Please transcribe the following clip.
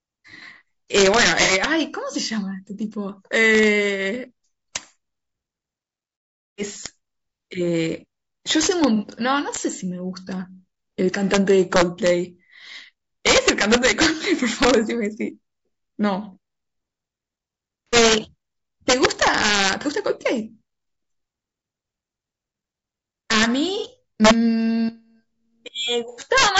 Eh, bueno, eh, ay, ¿cómo se llama este tipo? Eh, es, eh, yo sé un montón, no, no sé si me gusta el cantante de Coldplay. ¿Es el cantante de Coldplay? Por favor, decime sí. No. Eh, ¿te gusta, te gusta Coldplay? A mí mm, me gustaba